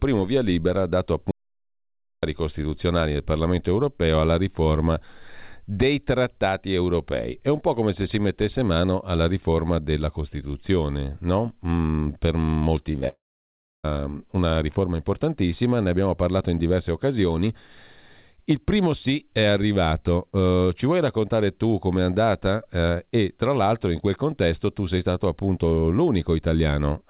primo via libera dato appunto Affari Costituzionali del Parlamento europeo alla riforma dei trattati europei. È un po' come se si mettesse mano alla riforma della Costituzione, no? Mm, per molti versi. una, una riforma importantissima, ne abbiamo parlato in diverse occasioni. Il primo sì è arrivato. Uh, ci vuoi raccontare tu com'è andata? Uh, e tra l'altro in quel contesto tu sei stato appunto l'unico italiano